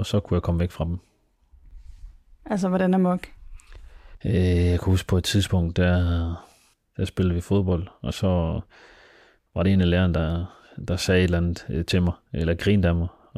så kunne jeg komme væk fra dem. Altså, hvordan amok? Øh, jeg kan huske på et tidspunkt, der, der spillede vi fodbold, og så var det en af læreren, der, der sagde et eller andet øh, til mig, eller grinede af mig,